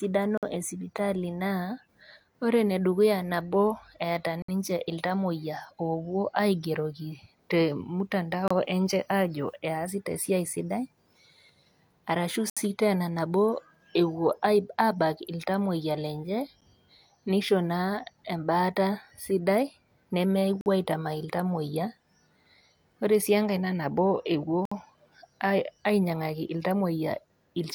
esidano e sipitali naa, ore ene dukuya naa nabo eata ninche iltamoiya oopuo aigeroki te emutandao enye aajo easita esiai sidai, arashu sii teena nabo epuo aabak iltamoyia lenye, neisho naa embaata sidai nemewuo naa aitamaii iltamoyia, ore sii enkai naa nabo ewuo ainyag'aki iltamoiya